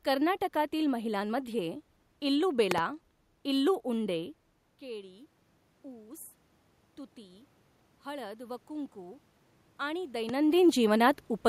कर्नाटकातील महिलांमध्ये इल्लू बेला, इल्लू उंडे, केळी, ऊस, तूती, हळद व कुंकू आणि दैनंदिन जीवनात